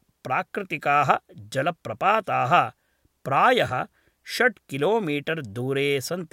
प्राकृतिकाः जलप्रपाताः प्रायः षड् किलोमीटर् दूरे सन्ति।